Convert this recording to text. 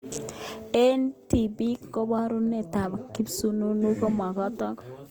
Eng tipik koborunetab kipsununut komataku